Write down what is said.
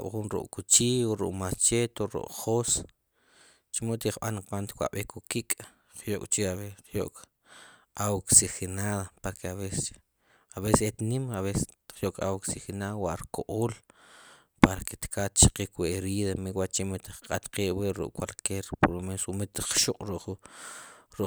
rq'ab' ruk'kuchiy ruk' machet wu ruk' jos chimochi xqb'an kuant twab'ik wu kik' qyok k'chi aver awa oxijinad para ke aves chi aves et' nim aves tyok awa oxijinada o orkool para ke tkal tchiqiqchi wu erid wachi mit qq'at qib' ruk kuaker pulo mes mu mit xuq' ruk